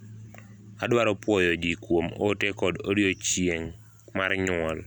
adwaro puoyo jii kuom ote kod odiochieng' mar nyuol